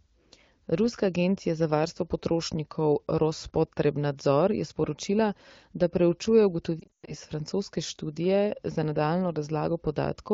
Ruska agencija za varstvo potrošnikov Rospotrebnadzor je sporočila, da preučuje ugotovitve iz francoske študije, za nadaljnjo razlago podatkov